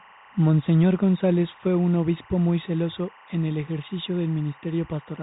Monseñor González fue un obispo muy celoso en el ejercicio del ministerio pastoral.